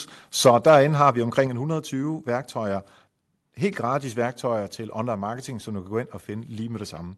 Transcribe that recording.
så derinde har vi omkring 120 værktøjer, helt gratis værktøjer til online marketing, som du kan gå ind og finde lige med det samme.